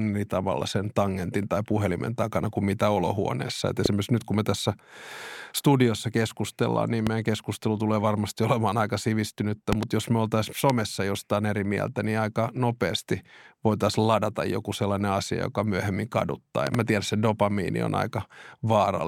niin tavalla sen tangentin tai puhelimen takana kuin mitä olohuoneessa. Et esimerkiksi nyt kun me tässä studiossa keskustellaan, niin meidän keskustelu tulee varmasti olemaan aika sivistynyttä, mutta jos me oltaisiin somessa jostain eri mieltä, niin aika nopeasti voitaisiin ladata joku sellainen asia, joka myöhemmin kaduttaa. En mä tiedä, se dopamiini on aika vaarallinen